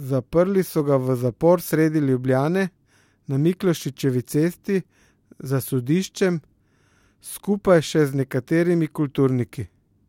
Zaprli so ga v zapor sredi Ljubljane, na Miklošičevi cesti, za sodiščem, skupaj še z nekaterimi kulturniki.